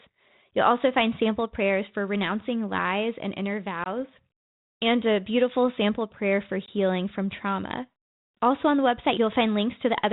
You'll also find sample prayers for renouncing lies and inner vows, and a beautiful sample prayer for healing from trauma. Also on the website, you'll find links to the other